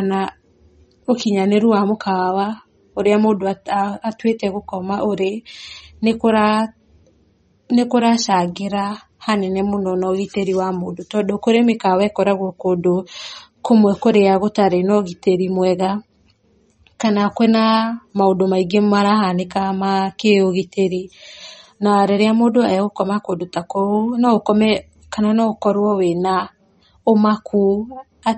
kana ũkinyanĩru wa mũkawa ũrĩa mũndũ atuĩte gũkoma ũrĩ, nĩ kũracangĩra hanene mũno na ũgitĩri wa mũndũ, tondũ harĩ mĩkawa ĩkoragwo kũndũ kũmwe kũrĩa gũtarĩ na ũgitĩri mwega, kana kwĩna maũndũ maingĩ marahanĩka makĩũgitĩri, na rĩrĩa mũndũ egũkoma kũndũ takũu, no ũkome kana ũkorwo wĩna ũmaku